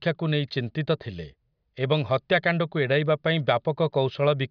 ସୁରକ୍ଷାକୁ ନେଇ ଚିନ୍ତିତ ଥିଲେ ଏବଂ ହତ୍ୟାକାଣ୍ଡକୁ ଏଡ଼ାଇବା ପାଇଁ ବ୍ୟାପକ କୌଶଳ